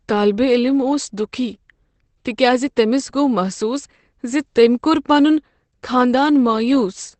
طٲلبہ علم اوس دکھی تکیازِ تٔمس گوٚو محسوس زِ تٔمۍ کوٚر پنن خاندان مایوٗس۔